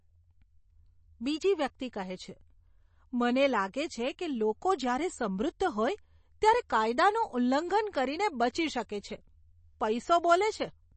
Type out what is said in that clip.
બીજી વ્યક્તિ કહે છે, મને લાગે છે કે લોકો જ્યારે સમૃદ્ધ હોય ત્યારે કાયદાનું ઉલ્લંઘન કરીને બચી શકે છે. પૈસો બોલે છે!